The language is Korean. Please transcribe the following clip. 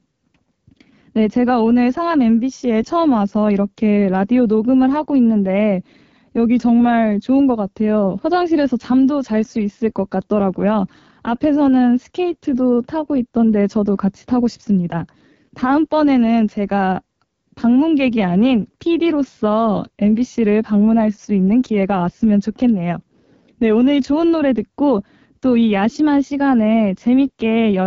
네, 제가 오늘 상암 MBC에 처음 와서 이렇게 라디오 녹음을 하고 있는데 여기 정말 좋은 것 같아요. 화장실에서 잠도 잘 수 있을 것 같더라고요. 앞에서는 스케이트도 타고 있던데 저도 같이 타고 싶습니다. 다음번에는 제가 방문객이 아닌 PD로서 MBC를 방문할 수 있는 기회가 왔으면 좋겠네요. 네, 오늘 좋은 노래 듣고 또 이 야심한 시간에 재밌게